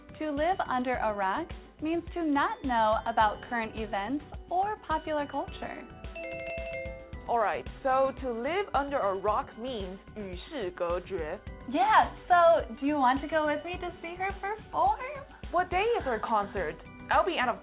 To live under a rock means to not know about current events or popular culture. Alright, so to live under a rock means 与世隔绝. Yeah, so do you want to go with me to see her perform? What day is her concert? I'll be out of